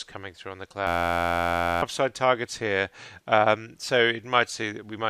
coming through on the cloud. upside targets here, um, so it might see we might